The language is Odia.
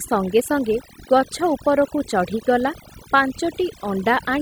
ସଙ୍ଗେ ସଙ୍ଗେ ଗଛ ଉପରକୁ ଚଢ଼ିଗଲା, ପାଞ୍ଚଟି ଅଣ୍ଡା